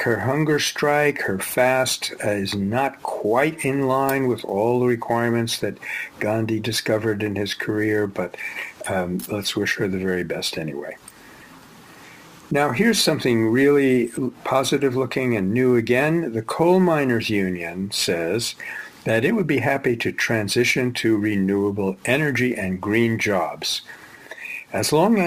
her hunger strike, her fast uh, is not quite in line with all the requirements that Gandhi discovered in his career, but um, let's wish her the very best anyway. Now, here's something really positive looking and new again. The Coal Miners Union says that it would be happy to transition to renewable energy and green jobs as long